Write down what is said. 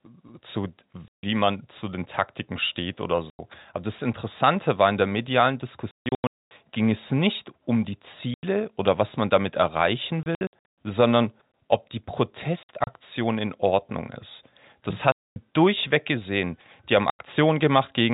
zu, wie man zu den Taktiken steht oder so. Aber das Interessante war, in der medialen Diskussion ging es nicht um die Ziele oder was man damit erreichen will, sondern ob die Protestaktion in Ordnung ist. Das hast du durchweg gesehen. Die haben Aktionen gemacht gegen